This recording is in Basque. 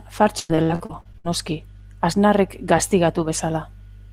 fartsa delako, noski, Aznarrek gaztigatu bezala.